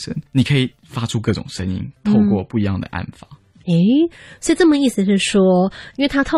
声，你可以发出各种声音，透过不一样的按法。哎，所以这么意思是说，因为他透